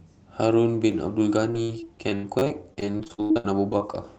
Harun Bin Abdul Ghani Ken Kwek and Sultan Abu Bakar